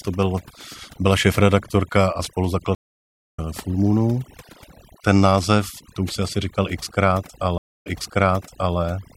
to byl, byla šéfredaktorka a spoluzakladatelka Full Moonu. Ten název, to už si asi říkal xkrát, ale